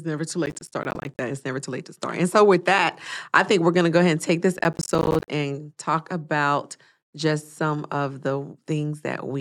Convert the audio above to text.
never too late to start i like that it's never too late to start and so with that i think we're going to go ahead and take this episode and talk about just some of the things that we